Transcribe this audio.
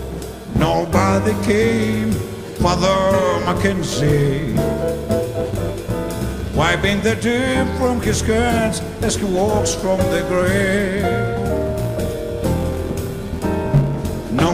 Nobody came, Father McKenzie, wiping the dew from his hands as he walks from the grave. No